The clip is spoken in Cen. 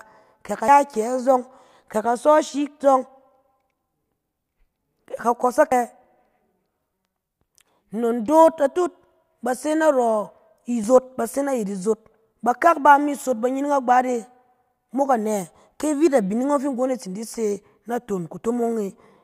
kɛ ka ya kyɛ zɔng?, kɛ ka sɔ shi- zɔng? Kɛ ka kɔs akɛ?- nnon doot atut, ba se narɔ izot, ba se na yit izot. Bakak bá mi sot banyining agbaat e, mok anɛ? Ki vit abinin ɔng fi nggon e tsin di se naton kutomong e,